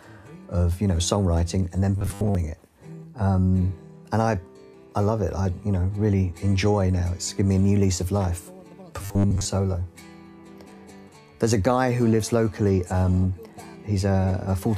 of you know songwriting and then performing it. Um, and I, I love it. I you know really enjoy now. It's given me a new lease of life, performing solo. There's a guy who lives locally. Um, he's a, a full-time